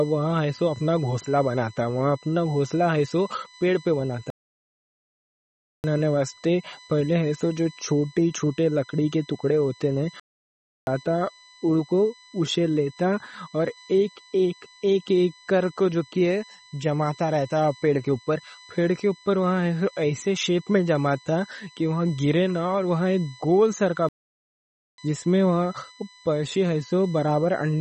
وہاں ایسو اپنا گھوسلا بناتا وہاں اپنا گھوسلا ایسو پیڑ پہ بناتا بنانے واسطے پہلے ایسو جو چھوٹے چھوٹے لکڑی کے ٹکڑے ہوتے ہیں جاتا، اڑکو اسے لیتا، اور ایک ایک ایک ایک کر کو جماتا رہتا پیڑ کے اوپر پیڑ کے اوپر وہاں ایسے شیپ میں جماتا کہ وہاں گرے نہ اور وہاں گول سرکا جس میں وہاں پکشی ایسو برابر انڈے